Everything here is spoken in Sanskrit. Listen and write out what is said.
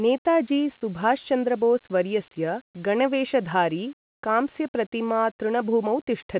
नेताजी सुभाषचन्द्र बोस् वर्यस्य गणवेशधारि कांस्यप्रतिमा तृणभूमौ तिष्ठति।